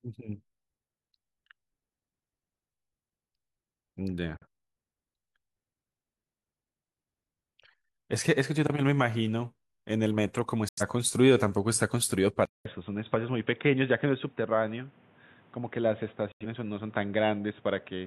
Ujú. Ya. Es que, es que yo también me imagino en el metro como está construido, tampoco está construido para eso. Son espacios muy pequeños, ya que no es subterráneo, como que las estaciones son- no son tan grandes para que